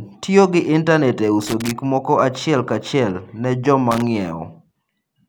tiyo gi intanet e uso gik moko achiel kachiel ne joma ng'iewo.